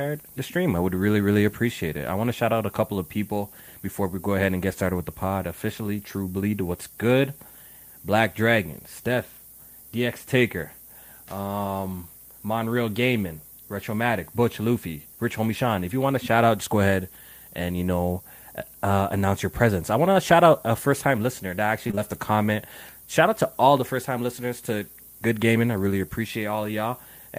the stream. I would really, really appreciate it. I want to shout out a couple of people before we go ahead and get started with the pod. Officially, True Bleed, What's Good, Black Dragon, Steph, DX Taker, um, Monreal Gaming, Retromatic, Butch Luffy, Rich Homie Sean. If you want to shout out, just go ahead and, you know, uh, announce your presence. I want to shout out a first time listener that actually left a comment. Shout out to all the first time listeners to Good Gaming. I really appreciate all of y'all.